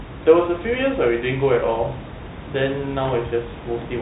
there was a few years when we didn't go at all then now is just mostly